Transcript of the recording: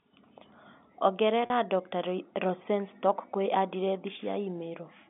ongerera dr. rosenstock kwĩ andirethi cĩa i-mīrū